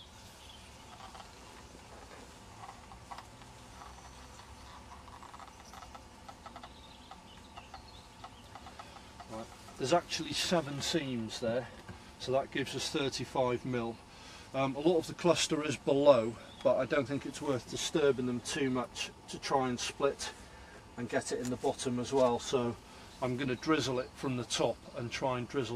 Right. There's actually seven seams there, so that gives us 35 mil. Um, a lot of the cluster is below, but I don't think it's worth disturbing them too much to try and split and get it in the bottom as well so I'm going to drizzle it from the top and try and drizzle